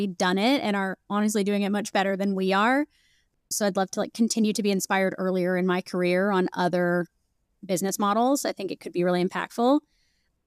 done it and are honestly doing it much better than we are. So I'd love to like continue to be inspired earlier in my career on other business models. I think it could be really impactful.